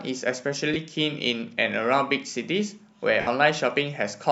is especially keen in and around big cities where online shopping has caught